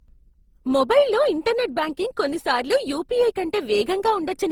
మొబైల్లో internet banking కొన్నిసార్లు UPI కంటే వేగంగా ఉండొచ్చని